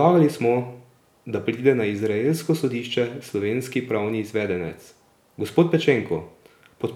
Predlagali smo, da pride na izraelsko sodišče slovenski pravni izvedenec, gospod Pečenko, pod